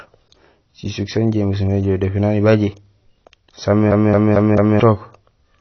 Sisuk saan injé imusmé ijoow depuis naan ibaji saamé futook